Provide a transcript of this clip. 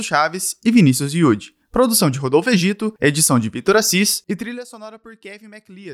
Chaves e Vinícius Yude. Produção de Rodolfo Egito, edição de Vitor Assis e trilha sonora por Kevin MacLeod,